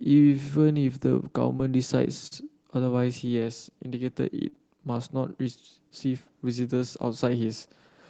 even if the government decides otherwise he has indicated it must not receive visitors outside his